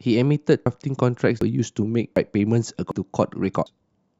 he admitted drafting contracts were used to make bribe payments according to court records